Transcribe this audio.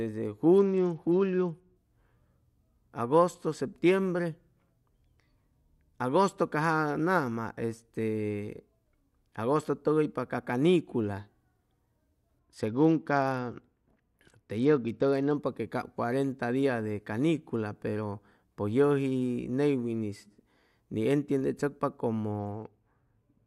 juniu, juliu, agosto, septiembre agosto ca nama este agosto tʉgʉypa ca canicula segun ca te yʉqui tʉgay nʉmpa cuarenta dia de caniciula pero pʉj yʉji neywin'is ni entiendechʉcpa como como